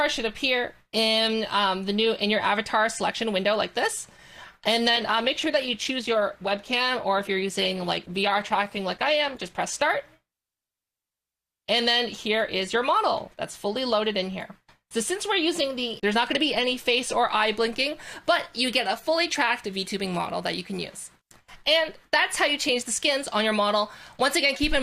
should appear in um, the new in your avatar selection window like this. And then uh, make sure that you choose your webcam or if you're using like VR tracking like I am, just press start. And then here is your model that's fully loaded in here. So since we're using the, there's not going to be any face or eye blinking, but you get a fully tracked VTubing model that you can use. And that's how you change the skins on your model. Once again, keep in